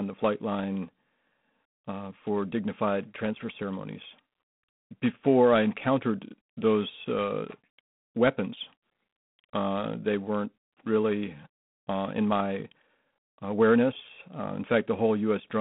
the flight line uh, for dignified transfer ceremonies. Before I encountered those uh, weapons, uh, they weren't really uh, in my awareness. in fact, the whole U.S. drone